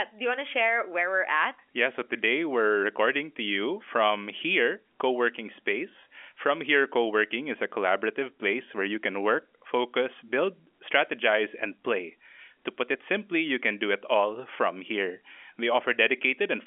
Jet, do you want to share where we're at? Yeah, so today we're recording to you from here co-working space. From Here Co-working is a collaborative place where you can work, focus, build, strategize, and play. To put it simply, you can do it all from here. They offer dedicated and